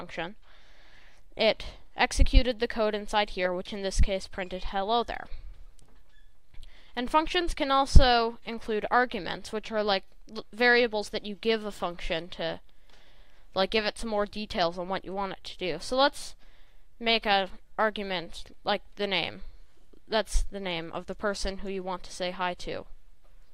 function, it executed the code inside here, which in this case printed hello there. And functions can also include arguments, which are like variables that you give a function to like give it some more details on what you want it to do. So let's make an argument like the name. That's the name of the person who you want to say hi to.